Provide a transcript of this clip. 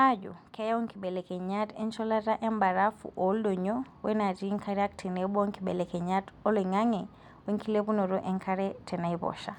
ajo keyau nkibelekenyat encholata embarafu ooldonyio wenatii nkariak tenebo nkibelekenyat oloingange wenkilepunoto enkare tenaiposha.